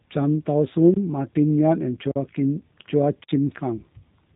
Cham Tao Soon Martin Yan and Chua King Chua Chim Kang